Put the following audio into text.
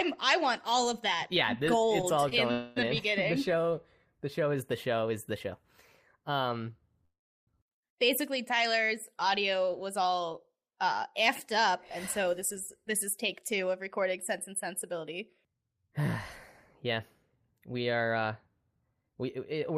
I want all of that. Yeah, this, gold it's all going in the in. beginning. the show. The show is the show is the show. Um, basically, Tyler's audio was all uh, effed up, and so this is this is take two of recording Sense and Sensibility. yeah, we are uh, we we're